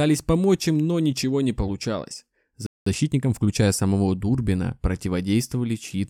пытались помочь им, но ничего не получалось. Защитникам, включая самого Дурбина, противодействовали чьи-то